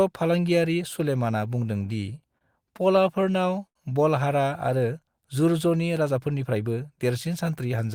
फालांगियारि सुलेमानआ बुंदों दि पलाफोरनाव बलहारा आरो जुर्ज़नि राजानिफ्रायबो देरसिन सान्थ्रि हानजा